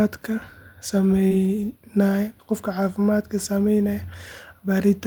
caafimaadka sameynaya baaritaanka